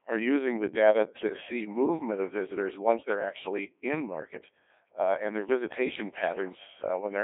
are using the data to see movement of visitors once they're actually in market uh, and their visitation patterns uh, when they're